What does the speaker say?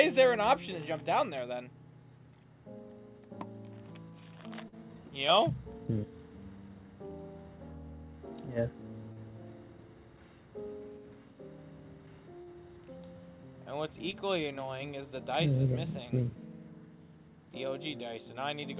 is there an option to jump down there then? You know? Yeah. And what's equally annoying is the dice is missing. The OG dice, and I need to go